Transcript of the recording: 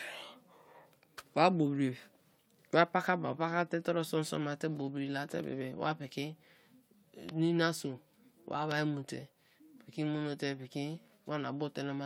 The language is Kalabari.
wa bebri, wa paka ba, wa paka te toru son son ma te bobri la te bebe wa piki nine so wa wari mu te mu mono te piki wa na bu telema